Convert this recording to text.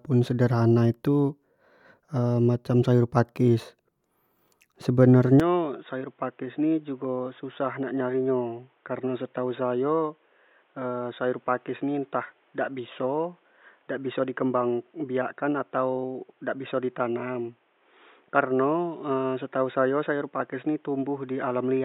sederhana itu, macam sayur pakis sebenar nyo sayur pakis ni jugo susah nak nyari nyo, kareno setau sayo sayur pakis ni entah dak biso-dak biso di kembang biak kan atau dak biso di tanam kareno setau sayo sayur pakis ni tumbuh di alam